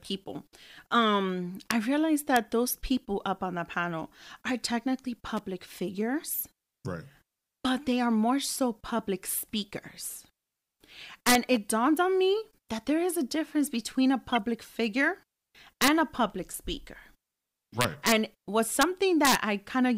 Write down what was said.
people. Um, I realized that those people up on the panel are technically public figures, right? But they are more so public speakers. And it dawned on me that there is a difference between a public figure and a public speaker. Right. And was something that I kind of,